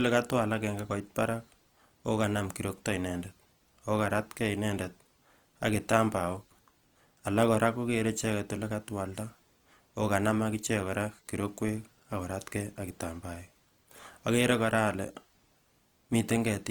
kele katwal akenge koit parak ako kanam kirokto inendet, ako karatke inendet akitambaok, alak kora kokere icheket ole katwalnda ako kanam akichek kora korokwek akoratke akitambaok ,akere kora ale miten ketik